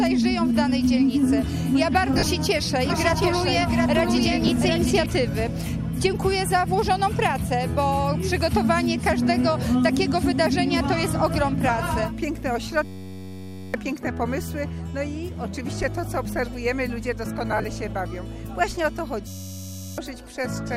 żyją w danej dzielnicy. Ja bardzo się cieszę i gratuluję Radzie Dzielnicy inicjatywy. Dziękuję za włożoną pracę, bo przygotowanie każdego takiego wydarzenia to jest ogrom pracy. Piękny ośrodek, piękne pomysły, no i oczywiście to, co obserwujemy, ludzie doskonale się bawią. Właśnie o to chodzi, stworzyć przestrzeń